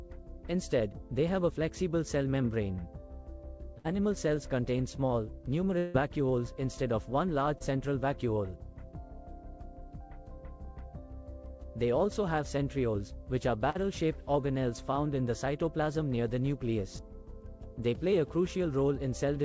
Instead, they have a flexible cell membrane. Animal cells contain small, numerous vacuoles instead of one large central vacuole. They also have centrioles, which are barrel-shaped organelles found in the cytoplasm near the nucleus. They play a crucial role in cell